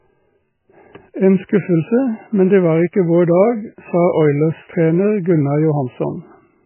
- En skuffelse , men det var ikke vår dag, sa Oilers-trener Gunnar Johansson.